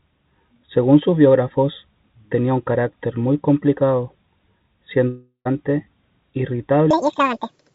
Según sus biógrafos, tenía un carácter muy complicado, siendo arrogante, irritable y extravagante.